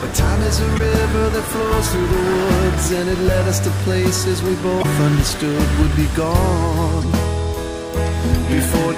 But time is a river that flows through the woods and it led us to places we both understood would be gone before